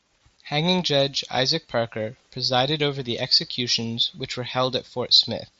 "Hanging judge" Isaac Parker presided over the executions, which were held at Fort Smith.